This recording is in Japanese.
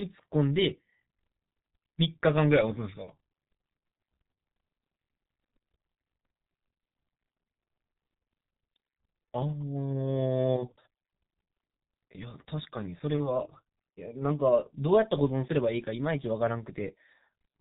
に突っ込んで、3日間ぐらい持つんですかああー、いや、確かに、それは、いや、なんか、どうやって保存すればいいか、いまいちわからんくて、